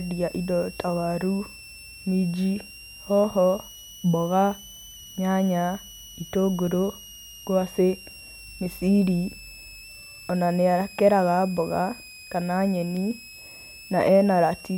arendia indo ta waru, minji, hoho, mboga, nyanya, itũngũrũ, ngwacĩ, mĩciri, ona nĩ akeraga mboga kana nyeni na ena ratiri